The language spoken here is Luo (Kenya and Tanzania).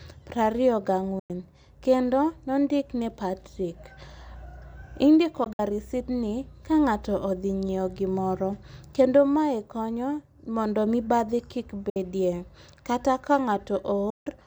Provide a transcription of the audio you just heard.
prariyo gang'wen kendo nondik ne Patrick. Indikoga receipt ni ka ng'ato odhi nyiewo gimoro, kendo mae konyo mondo mibadhi kik bedie, kaka ka ng'ato oor,